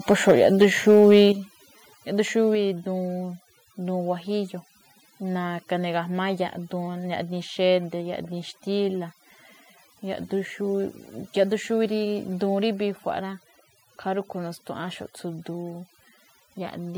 naphóxo̱ꞌ yaꞌduun xúwíi, yaꞌduun xúwíi duun- duun wajíyo̱, na̱ka̱ ne̱ ga̱jma̱á yaꞌduun, yaꞌdiin xede̱, yaꞌdiin xtíla̱, yaꞌduun xúwí-yaꞌduun xúwí ríí, duun ríí mbijua̱ꞌ rá. ikhaa rúꞌkhue̱n nu̱tuaꞌanxo̱ꞌ tsu̱du̱u̱, yaꞌdiin